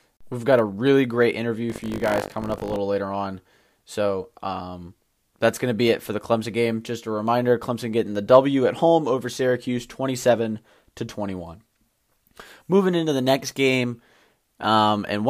We've got a really great interview for you guys coming up a little later on. So um, that's going to be it for the Clemson game. Just a reminder Clemson getting the W at home over Syracuse 27 to 21. Moving into the next game, um, and